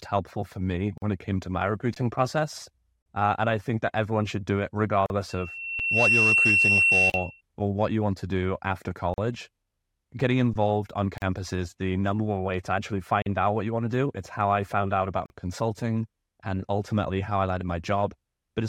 helpful for me when it came to my recruiting process. Uh, and I think that everyone should do it regardless of what you're recruiting for or what you want to do after college. Getting involved on campus is the number one way to actually find out what you want to do. It's how I found out about consulting and ultimately how I landed my job. But it's